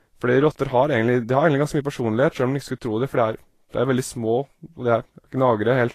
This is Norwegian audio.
Fordi rotter, har egentlig de har egentlig ganske mye personlighet, sjøl om du ikke skulle tro det, for det er det er veldig små, og de er gnagere,